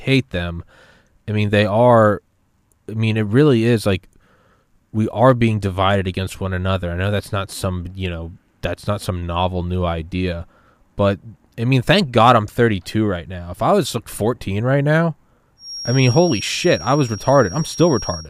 hate them, I mean, they are, I mean, it really is like we are being divided against one another. I know that's not some, you know, that's not some novel new idea, but I mean, thank God I'm 32 right now. If I was like 14 right now, I mean, holy shit, I was retarded. I'm still retarded.